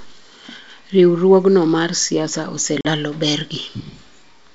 Riwruogno mar siasa oselalo bregi.